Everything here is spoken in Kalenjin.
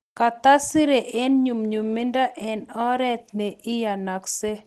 Katasire eng nyumnyumindo eng oret ne iyanakse.